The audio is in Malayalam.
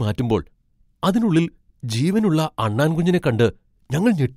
മാറ്റുമ്പോൾ അതിനുള്ളിൽ ജീവനുള്ള അണ്ണാൻകുഞ്ഞിനെ കണ്ട് ഞങ്ങൾ